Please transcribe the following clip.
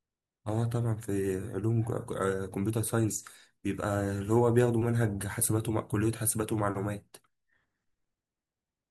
اه طبعا في علوم كمبيوتر ساينس بيبقى اللي هو بياخدوا منهج حاسبات ومع كلية حاسبات ومعلومات